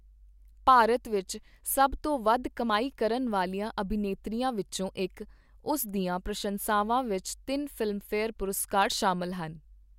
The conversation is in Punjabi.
ਭਾਰਤ ਵਿੱਚ ਸਭ ਤੋਂ ਵੱਧ ਕਮਾਈ ਕਰਨ ਵਾਲੀਆਂ ਅਭਿਨੇਤਰੀਆਂ ਵਿੱਚੋਂ ਇੱਕ, ਉਸ ਦੀਆਂ ਪ੍ਰਸ਼ੰਸਾਵਾਂ ਵਿੱਚ ਤਿੰਨ ਫ਼ਿਲਮਫੇਅਰ ਪੁਰਸਕਾਰ ਸ਼ਾਮਲ ਹਨ।